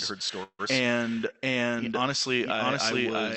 heard stories, and honestly, I, I